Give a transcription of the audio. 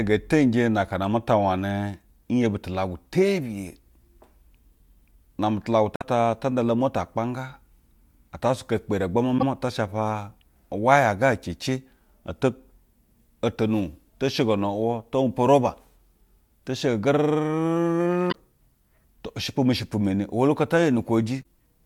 ngee teyinije na akana ame ta wane. N yebi tulagwu tebiya. Na-ame tulagwu ta ata tanda la umotu akpa-jga ata suka ukpere ugbaʒgbam ata shapa uwaya ga cece oto o-gtonu u-j toshogo nu wuwu to umpwo roba, to sho gerrrrere. To, ushe pwu mu hse usje wu meni. Ohwolu oko ta zha nu keji.